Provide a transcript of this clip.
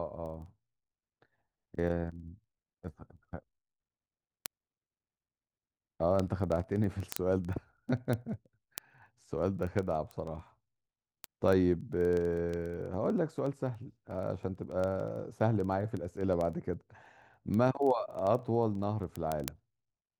اه إيه، اه انت خدعتني في السؤال ده السؤال ده خدعة بصراحة طيب آه، هقول لك سؤال سهل آه، عشان تبقى سهل معايا في الأسئلة بعد كده ما هو أطول نهر في العالم